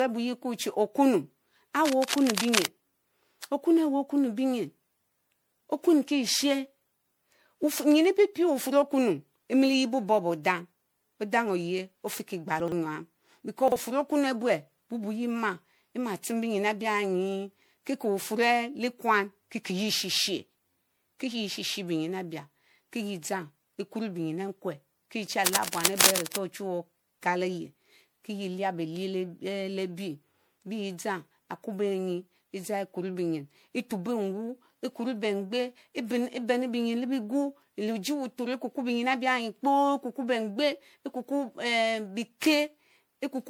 ẽbu yéh ekurr chi okunu Awehh okunu bienyin okunki ɛ'sherr, nyin epiepie bufurr okunu; ɛ'mileyi bobohbor ódáhh, odahh oyeh ofieki gbal ónyám because ufurr okunu obueh bubuyie má ema tchim benyin ebia enyiee kikie bufurr ehh likuán yieh ɛ'shishi, ɛshishi benyin ebiah ki yie dzang ɛkuró benyin nkwerr kie-cheh carrh buan abéé aretór ochuweh okaleye kie yé eliar béy lie léy béé; beyeh dzana akubo enyie ɛ'dzama ɛ'kuru bienyin etubo nwuu ɛkuro béngbéé ebenu bienyin lé biguu lejie buturo ɛ'kukurr bienyin abianyi kpoo ɛkukurr bengbéé ɛkukurr bekeeh ɛkukurr